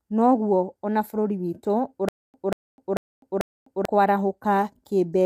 noguo ona bũrũri witũ kwarahũka kĩmbeca.